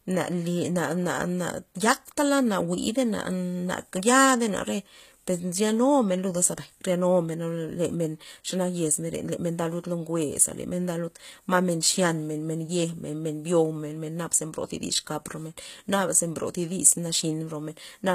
na li na- na- na yaktala na jwi'dey na na yadey na puez ryanumen ryanumen lo le men xe nak yez menr nda lud njwe'z le men nda lud lamen xyanmen yej men- men byo men naba ze bro thi dis exkap romen naba ze mbro thi dis naxin romen